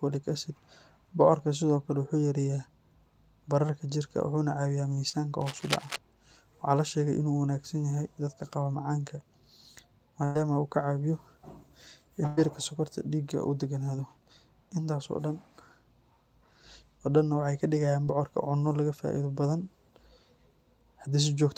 folic acid. Bocorka sidoo kale wuxuu yareeyaa bararka jirka wuxuuna caawiyaa miisaanka oo hoos u dhaca. Waxaa la sheegay inuu u wanaagsan yahay dadka qaba macaanka maadaama uu ka caawiyo in heerka sokorta dhiigga uu degganaado. Intaas oo dhanna waxay ka dhigayaan bocorka cunno laga faa’iido badan karo haddii si joogto